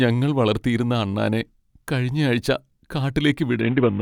ഞങ്ങൾ വളർത്തിയിരുന്ന അണ്ണാനെ കഴിഞ്ഞയാഴ്ച കാട്ടിലേക്ക് വിടേണ്ടി വന്നു.